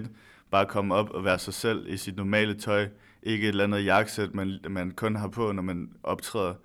bare komme op og være sig selv i sit normale tøj. Ikke et eller andet jakkesæt, man, man kun har på, når man optræder.